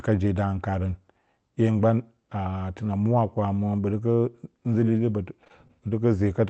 shika jodorə kasrə, iye mgban a təna muuura a kwamirə ɓədə gə zda lillipətə ɓədɨ gə zee kətə